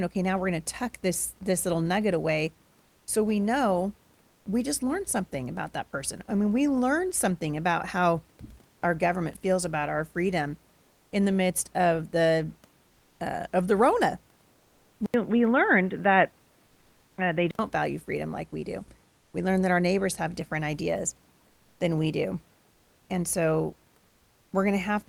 okay, now we're going to tuck this this little nugget away so we know we just learned something about that person. I mean, we learned something about how our government feels about our freedom in the midst of the uh, of the Rona. We we learned that uh, they don't value freedom like we do. We learn that our neighbors have different ideas than we do. And so we're going to have